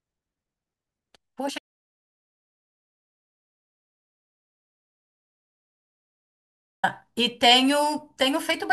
Poxa, e tenho, tenho feito